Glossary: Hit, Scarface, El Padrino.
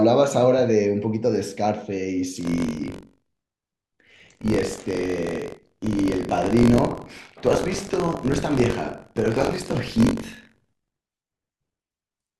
hablabas ahora de un poquito de Scarface y, y este, y El Padrino, ¿tú has visto, no es tan vieja, pero tú has visto Hit?